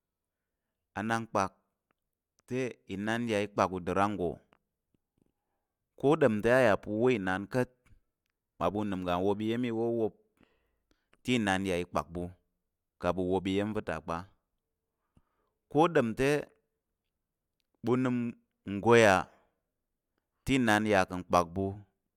Anankpak te inan ya i kpak uda rang nggo ko ɗom te a yà pa̱ u wá inan ka̱t mmaɓu unəm uga wop iyam iwop wap te inan yà i kpak ɓu kang ɓu wop iya̱m va̱ ta kpa, ko ɗom te ɓu nəm ngwai á te inan yà ka̱ kpak ɓu